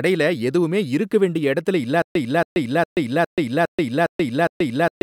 கடையில எதுவுமே இருக்க வேண்டிய இடத்துல இல்லாததுனால வெறுப்பா